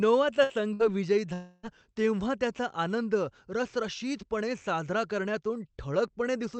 नोआचा संघ विजयी तेव्हा त्याचा आनंद रसरशीतपणे साजरा करण्यातून ठळकपणे दिसून